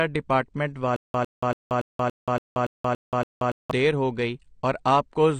department ਵਾਲੋਂ ਦੇਰ ਹੋ ਗਈ, ਔਰ ਆਪ ਕੋ